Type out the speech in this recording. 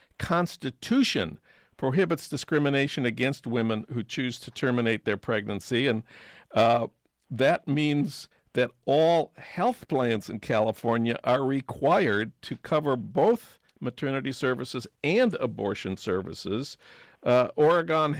Constitution prohibits discrimination against women who choose to terminate their pregnancy. And uh, that means that all health plans in California are required to cover both maternity services and abortion services. Uh, Oregon